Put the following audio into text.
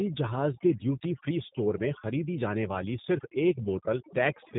جہاز کے duty free store میں خریدی جانے والی صرف ایک بوتل ٹیکس سے